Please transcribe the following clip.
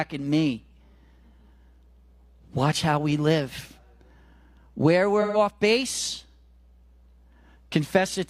at me. Watch how we live. Where we're off base, confess it